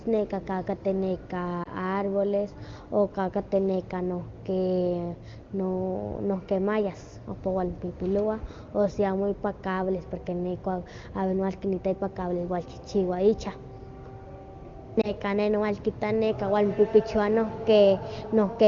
kan kateh árboles, o kan kateh neka nohki no nohki mallas no ompa mowalpipilowah, o si amo ipa cables, porque a veces nohki ipa cables kiwalchichiwah icha. Nekan ne niwalkita walmopipichowah nohkeh